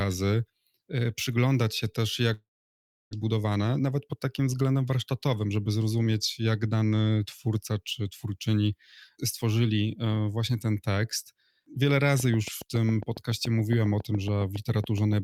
razy, e, przyglądać się też, jak zbudowane, nawet pod takim względem warsztatowym, żeby zrozumieć, jak dany twórca czy twórczyni stworzyli e, właśnie ten tekst. Wiele razy już w tym podcaście mówiłem o tym, że w literaturze najbardziej